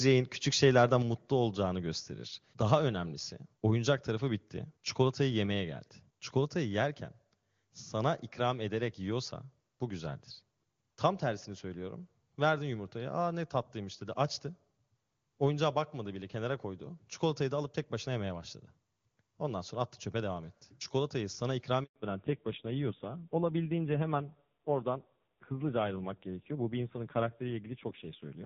vereceğin küçük şeylerden mutlu olacağını gösterir. Daha önemlisi oyuncak tarafı bitti. Çikolatayı yemeye geldi. Çikolatayı yerken sana ikram ederek yiyorsa bu güzeldir. Tam tersini söylüyorum. Verdin yumurtayı. Aa ne tatlıymış dedi. Açtı. Oyuncağa bakmadı bile kenara koydu. Çikolatayı da alıp tek başına yemeye başladı. Ondan sonra attı çöpe devam etti. Çikolatayı sana ikram etmeden tek başına yiyorsa olabildiğince hemen oradan hızlıca ayrılmak gerekiyor. Bu bir insanın karakteriyle ilgili çok şey söylüyor.